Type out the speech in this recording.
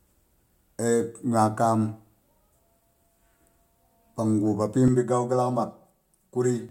eh nuway kam pangu bapi be gawu ghi lak mab kuriy